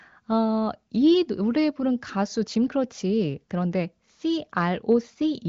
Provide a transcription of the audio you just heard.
어, 이 노래 부른 가수 짐 크로치, 그런데 CROCE를